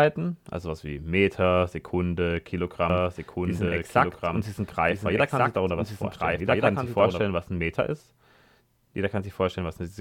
also was wie Meter, Sekunde, Kilogramm, die sind exakt und sie sind greifbar. Jeder kann sich darunter was vorstellen. Jeder kann sich vorstellen, was ein Meter ist. Jeder kann sich vorstellen, was eine